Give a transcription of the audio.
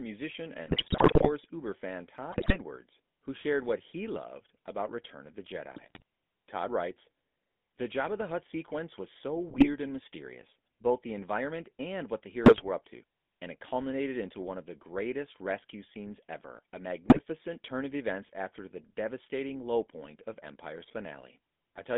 musician, and Star Wars Uber fan Todd Edwards, who shared what he loved about Return of the Jedi. Todd writes The Jabba the Hutt sequence was so weird and mysterious, both the environment and what the heroes were up to, and it culminated into one of the greatest rescue scenes ever, a magnificent turn of events after the devastating low point of Empire's finale. I tell